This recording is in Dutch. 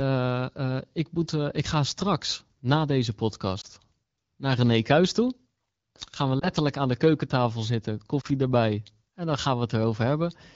eh, ik, moet, ik ga straks, na deze podcast, naar René Kuis toe. Gaan we letterlijk aan de keukentafel zitten, koffie erbij. En dan gaan we het erover hebben.